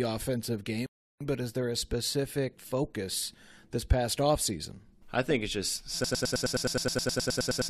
offensive game, but is there a specific focus this past off season? I think it's just simplifying